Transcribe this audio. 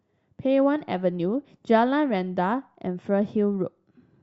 Pei Wah Avenue Jalan Rendang and Fernhill Road